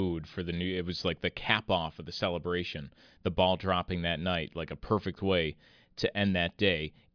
mood for the new. It was like the cap off of the celebration, the ball dropping that night, like a perfect way to end that day.